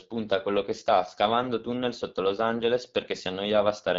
spunta quello che sta scavando tunnel sotto Los Angeles perché si annoiava a stare